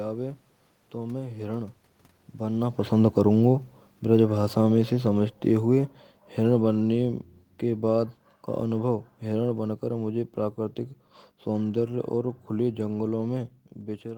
jave to main hiran banna pasand karunga. Brajbhasha main ise samjhte hue hiran bhnne ke bad ka anubhav hiran bankar mujhe prakrtik sonderya aur khule junglon mein vicharan